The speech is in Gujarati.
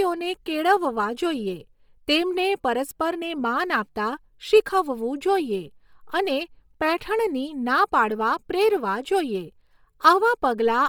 કેળવવા જોઈએ, તેમને પરસ્પરને માન આપતાં શીખવવું જોઈએ અને પૈઠણની ના પાડવા પ્રેરવા જોઈએ. આવાં પગલાં